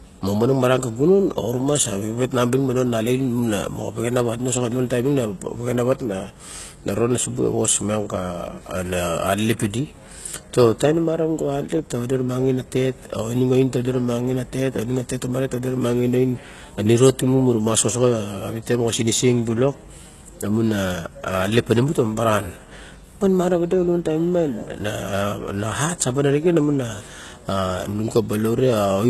Momonong maran ka gunon orong sa vevet nun baling ma ona nalagin lamun a vexan a vat. Nu osoxo vexan a vat na ronosubu a na alelep pidi. So taim numa ra alelep ta vade ru maxin a tet o inung a oiun ta vado mi ma xin a tet o inung a tet tomare ta wade ru maxin a oin. A niro timuy ra mas osoxo awite moxa sinisang bilok lamun alelep ta nimu ta ba ma maran. Opa nu marawade a lien a taim manima na hat saban arixen la mun a inung ta balaure a